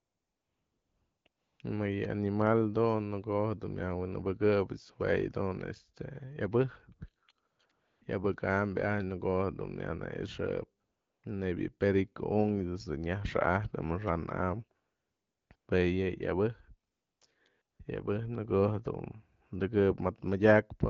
Më yë mëjk animal dun në ko'o jadun myaj wi'inabëkëp jue yë dun este iabëjpë iabëka'am a'ax në ko'o jë'ë dun myaj nëi'ixëp nebya yë perikë unkë yë ëjt's nyaj xa'ajpy amaxa'an am jue yë iabëjpë në ko'o dun dëkë'ëp mëtmëdyakpë